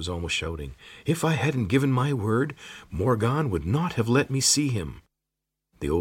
was almost shouting. If I hadn't given my word, Morgan would not have let me see him. The